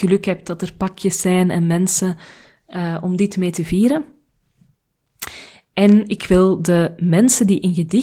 geluk hebt dat er pakjes zijn en mensen eh, om dit mee te vieren. En ik wil de mensen die een gedicht